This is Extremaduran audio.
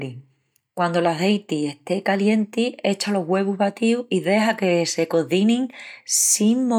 Quandu l'azeiti esté calienti, echa los güevus batíus i dexa que se cozinin sin